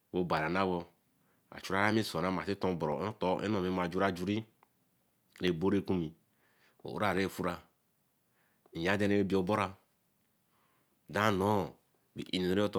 Wẹ obari ana wo?kɔɔ nsi ebo mmu otaa o-e, obɛrɛ o-e wɛ mma ju ra ajuri. Nnɛ ebo rɛ kukũmi. nnɛ nɛ nanami, ɔbɔra rɛ fufura, nyadɛ nebi ɔboraa. Adia nnɔɔ bɛ inew enu ne naa kɔ